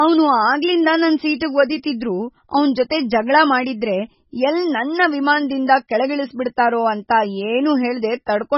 ಅವ್ನು ಆಗ್ಲಿಂದ ನನ್‌ ಸೀಟಿಗ್‌ ಒದೀತಿದ್ರೂ ಅವ್ನ್‌ ಜೊತೆ ಜಗ್ಳ ಮಾಡಿದ್ರೆ ಎಲ್ಲ್‌ ನನ್ನ ವಿಮಾನ್ದಿಂದ ಕೆಳಗಿಳಿಸ್ಬಿಡ್ತಾರೋ ಅಂತ ಏನೂ ಹೇಳ್ದೆ ತಡ್ಕೊಂಡ್